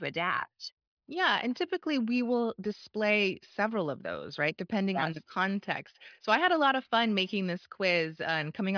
adapt. Yeah. And typically we will display several of those, right? Depending yes. on the context. So I had a lot of fun making this quiz uh, and coming